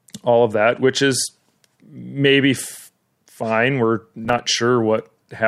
all of that, which is maybe f- fine. We're not sure what